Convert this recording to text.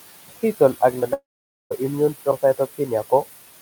Tos fetal ak neonatal alloimmune thrombocytopenia ko